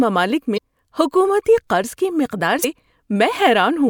ممالک میں حکومتی قرض کی مقدار سے میں حیران ہوں۔